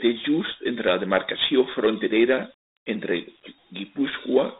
deté just entre la demarcació fronterera entre Guipúscoa